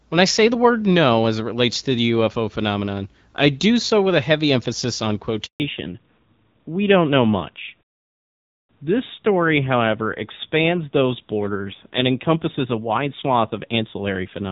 When I say the word no as it relates to the UFO phenomenon, I do so with a heavy emphasis on quotation. We don't know much. This story, however, expands those borders and encompasses a wide swath of ancillary